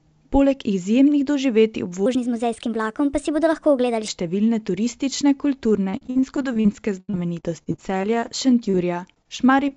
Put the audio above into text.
Poleg izjemnih doživetij ob vožnji z muzejskim vlakom pa si bodo lahko ogledali številne turistične, kulturne in zgodovinske znamenitosti Celja, Šentjurja, Šmarij